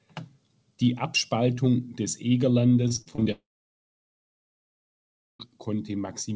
Die Abspaltung des Egerlandes von der konnte